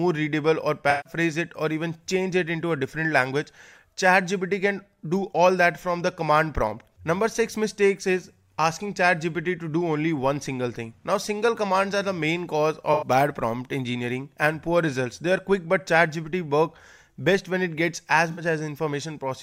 readable or paraphrase it or even change it into a different language. ChatGPT can do all that from the command prompt. Number 6 mistakes is asking ChatGPT to do only one single thing. Now single commands are the main cause of bad prompt engineering and poor results. They are quick but ChatGPT work best when it gets as much as information possible